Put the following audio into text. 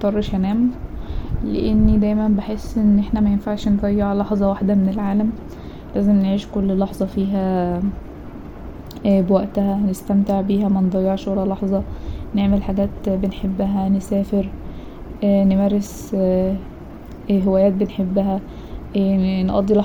مضطرش انام لأني دايما بحس ان احنا مينفعش نضيع لحظة واحدة من العالم لازم نعيش كل لحظة فيها بوقتها نستمتع بيها منضيعش ولا لحظة نعمل حاجات بنحبها نسافر نمارس هوايات بنحبها نقضي